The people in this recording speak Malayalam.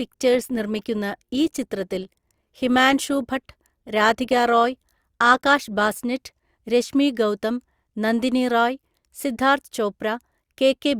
പിക്ചേഴ്സ് നിർമ്മിക്കുന്ന ഈ ചിത്രത്തിൽ ഹിമാൻഷു ഭട്ട്, രാധിക റോയ്, ആകാഷ് ബാസ്നെറ്റ്, രശ്മി ഗൗതം, നന്ദിനി റായ്, സിദ്ധാർത്ഥ് ചോപ്ര, കെകെ